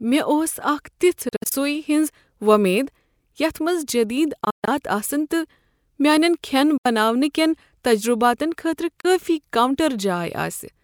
مےٚ اوس اکہ تژھہِ رسویہِ ہنز وۄمید یتھ منٛز جدید آلات آسن تہٕ میٛانٮ۪ن کھین بناونہٕ كین تجرباتن خٲطرٕ کٲفی کاونٛٹر جاے آسہ،